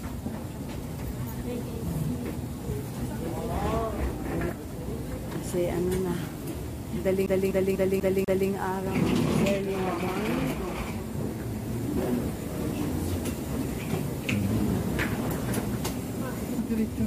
kasi ano na daling araw early morning diretso